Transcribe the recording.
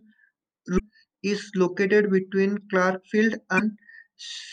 is located between Clarkefield and